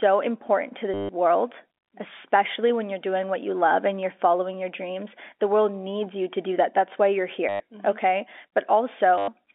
important to this world, especially when you're doing what you love and you're following your dreams. The world needs you to do that. That's why you're here. Mm-hmm. Okay. But also,